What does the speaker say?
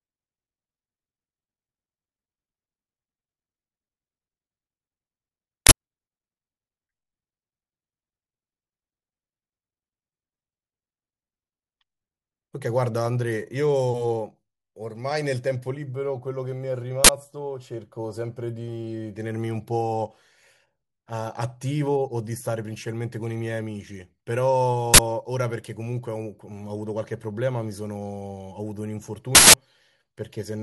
Ok, guarda Andre, io ormai nel tempo libero, quello che mi è rimasto, cerco sempre di tenermi un po' eh, attivo o di stare principalmente con i miei amici. Però ora perché comunque ho, ho avuto qualche problema, mi sono, ho avuto un infortunio, perché se